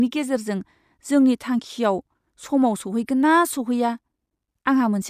गेजेरजों जोंनि थांखिआव समाव सौहैगोन ना सौहैआ। आंहा मोनसे